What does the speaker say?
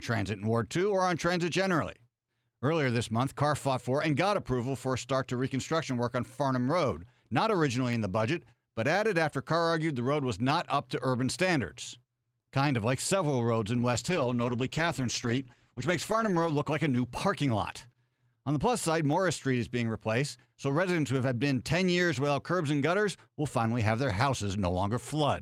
transit in Ward 2 or on transit generally. Earlier this month, Carr fought for and got approval for a start to reconstruction work on Farnham Road, not originally in the budget, but added after Carr argued the road was not up to urban standards. Kind of like several roads in West Hill, notably Catherine Street, which makes Farnham Road look like a new parking lot. On the plus side, Morris Street is being replaced, so residents who have been 10 years without curbs and gutters will finally have their houses no longer flood.